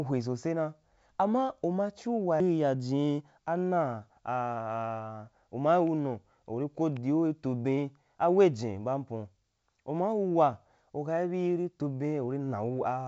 hwe sose na, ama uma chiu wuwe i ya jin ana a uma wunu uri ko diu ri tubinj w wejen ba ampon u ma wuwa ukai bi ri tubin ri na wau